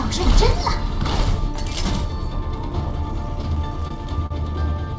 认真了，